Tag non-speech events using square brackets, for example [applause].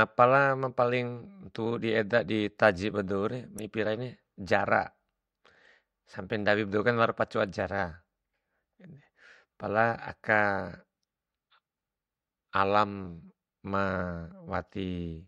pala ma [unintelligible] ntuwu dieda kaip ba dou ma ipi raire jara, sampe ndawi ba doukan wara pa coa jara. Pala aka alam ma wati